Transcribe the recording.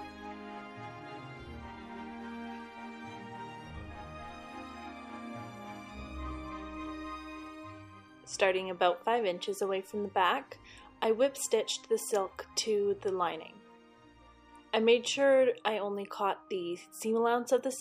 starting about 5 inches away from the back, I whip stitched the silk to the lining. I made sure I only caught the seam allowance of the